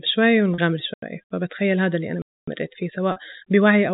شوي ونغامر شوي فبتخيل هذا اللي انا مريت فيه سواء بوعي او